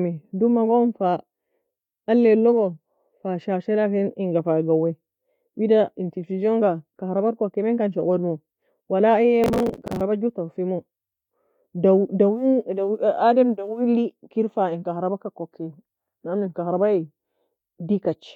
doma gon fa ali logo fa شاشة laki enga fa gauwie. Wida en television ga كهرباء la koki menkan shogul mou waka ayei mn كهرباء mn كهرباء gou taphi mou daw dawi adem dawi eli kir كهرباء ga koki lano en كهرباء deakach